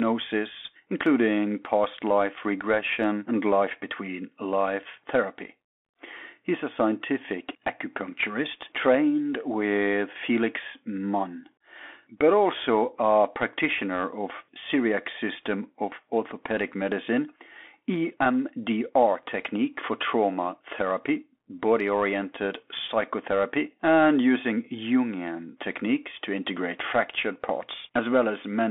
hypnosis, including past life regression and life between life therapy. He's a scientific acupuncturist trained with Felix Mann, but also a practitioner of Cyriax system of orthopedic medicine, EMDR technique for trauma therapy, body oriented psychotherapy and using Jungian techniques to integrate fractured parts, as well as many